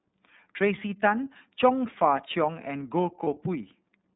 Tracey Tan Chong Fah Cheong and Goh Koh Pui